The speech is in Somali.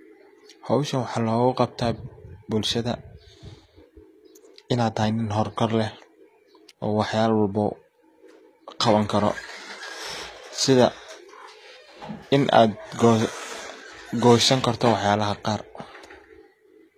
Howshan waxa loga qabtaa bulshada inaa tahay nin howl kar leh oo waxyalo walbow qaban karo. Sidha in aad gosan karto wax yalaha qaar.